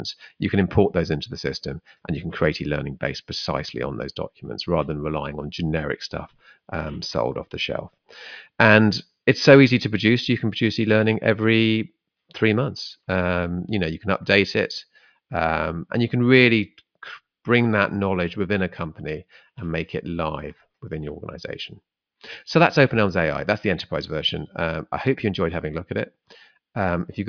you can import those into the system and you can create e-learning based precisely on those documents rather than relying on generic stuff um, sold off the shelf. And it's so easy to produce. You can produce e-learning every three months. Um, you know, you can update it um, and you can really bring that knowledge within a company and make it live within your organization. So that's Open eLMS AI. That's the enterprise version. Um, I hope you enjoyed having a look at it. Um, if you've